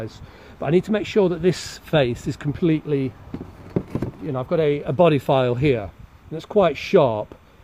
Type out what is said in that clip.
nice. But I need to make sure that this face is completely, you know, I've got a, a body file here and it's quite sharp.